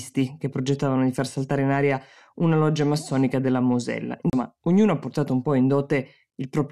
che progettavano di far saltare in aria una loggia massonica della Mosella. Insomma, ognuno ha portato un po' in dote il proprio